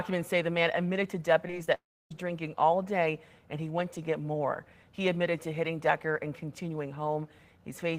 documents say the man admitted to deputies that drinking all day and he went to get more. He admitted to hitting Decker and continuing home. He's